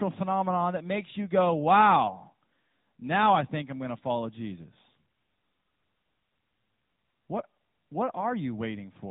phenomenon that makes you go, "Wow. Now I think I'm going to follow Jesus." What what are you waiting